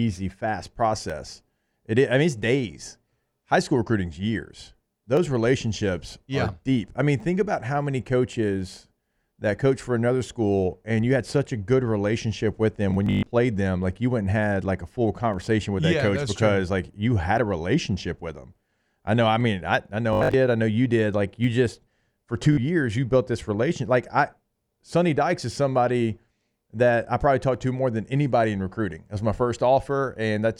easy, fast process. It, I mean, it's days. High school recruiting's years. Those relationships yeah. are deep. I mean, think about how many coaches that coach for another school, and you had such a good relationship with them when you played them. Like you went and had like a full conversation with that yeah, coach because true. like you had a relationship with them. I know. I mean, I, I know I did. I know you did. Like you just for two years you built this relation. Like I Sonny Dykes is somebody that I probably talked to more than anybody in recruiting. That's my first offer, and that's